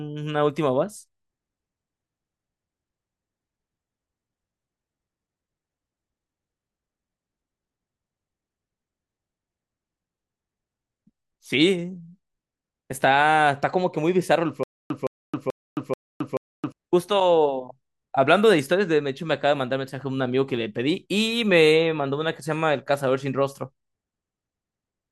un- una última voz? Sí, está, está como que muy bizarro el justo hablando de historias, de hecho me acaba de mandar mensaje un amigo que le pedí y me mandó una que se llama El cazador sin rostro.